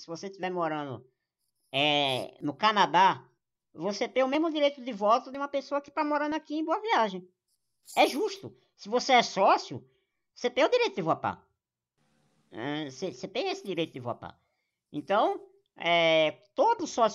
se você estiver morando é, no Canadá, você tem o mesmo direito de voto de uma pessoa que está morando aqui em Boa Viagem. É justo. Se você é sócio, você tem o direito de votar. Você tem esse direito de votar. Então, é, todo sócio